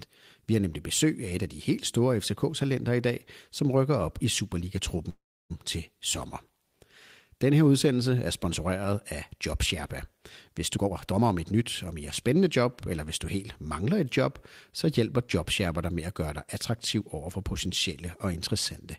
Vi har nemlig besøg af et af de helt store FCK-talenter i dag, som rykker op i Superliga-truppen til sommer. Den her udsendelse er sponsoreret af JobSherpa. Hvis du går og drømmer om et nyt og mere spændende job, eller hvis du helt mangler et job, så hjælper JobSherpa dig med at gøre dig attraktiv over for potentielle og interessante